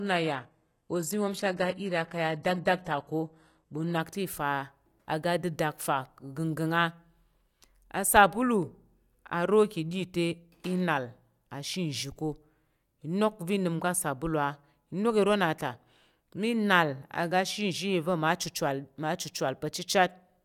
ya ozi wan shago ira akaya dakdak te ko bunak te fa aga adidak fa gingin a asabolu aro kidi te minal ashizh ko inok ve inim ka sabolu a inok iro nata ni nal iga shinzhi nvinver ma chuchal ma chuchal pa chechat